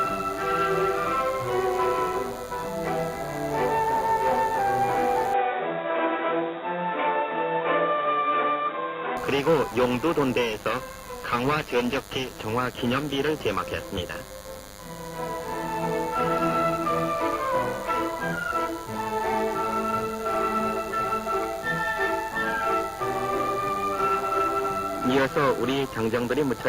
그리고 용두 돈대에서 강화 전적기 정화 기념비를 제막했습니다. 이어서 우리 장정들이